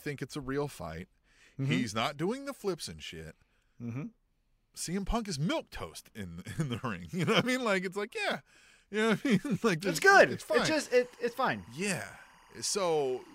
think it's a real fight. Mm-hmm. He's not doing the flips and shit. Mm-hmm. CM Punk is milk toast in in the ring. You know what I mean? Like it's like yeah, you know what I mean? Like it's good. It's fine. just it, it's fine. Yeah. So